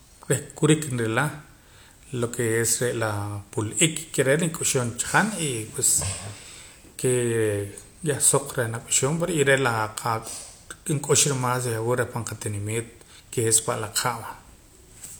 reh kurik nrila lo ke es re'la pul'ik ke re' nik'uxum cha han y ke pues yah suq reh nak'uxum y re' la ke maas nk'uxura yahwur pan qatinimiit ke es pa'laq ha' va